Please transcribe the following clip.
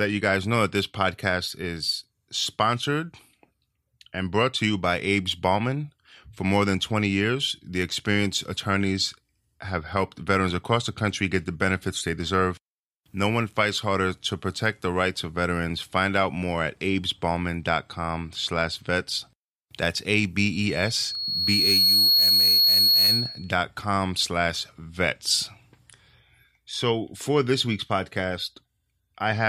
let you guys know that this podcast is sponsored and brought to you by Abes Baumann. For more than 20 years, the experienced attorneys have helped veterans across the country get the benefits they deserve. No one fights harder to protect the rights of veterans. Find out more at abesbaumann.com slash vets. That's A-B-E-S-B-A-U-M-A-N-N dot com slash vets. So for this week's podcast, I